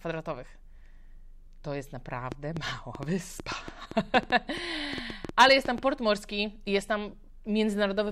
kwadratowych. To jest naprawdę mała wyspa. Ale jest tam port morski, jest tam międzynarodowy